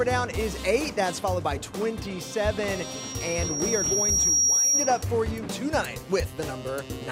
down is 8. That's followed by 27. And we are going to wind it up for you tonight with the number